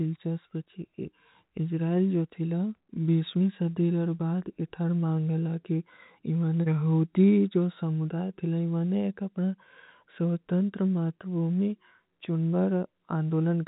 ଦିଲ୍ଚାସ ବଚୀ। ଇଜରାଯଲ ଜୋ ଥୀଲା, ବୀସମୀ ସଦ୍ଦୀଲ ଔର ବାଦ ଇଥାର ମାଂଗେଲା କି ଇମାନ ରହୋତୀ। ଜୋ ସମୁଦା ଥୀଲା, ଇମାନେ ଏକ ଅପନା ସଵତ୍ତଂତ୍ର ମାତ୍ର ବୁମୀ ଚୁନବର ଆଂଦୁଲନ